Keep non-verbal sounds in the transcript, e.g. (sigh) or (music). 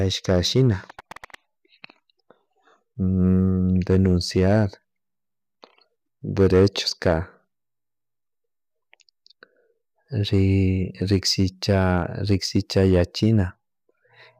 tiashka shina (noise) (hesitation) denuciar derechoska rik riksicha riksichayachina,